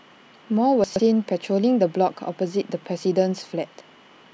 more were seen patrolling the block opposite the president's flat